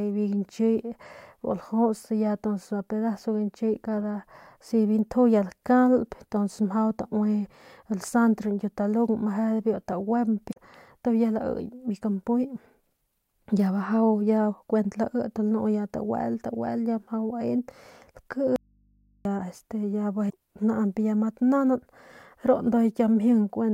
gañchiy bu lajuts y ya nda pedazo gañchiy y bi ntju ya lakalp ntuns mjau taue lasant biu ñkiutalung ya meje biu taguemp ya lai biu kampuy ya bajau kuent ya lai y ya taguel taguel ya mjau baen y lakiy y naañp ya ma tanaunag ru ndujuy kiau mjing